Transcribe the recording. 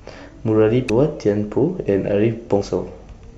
Murali Chua Thian Poh and Ariff Bongso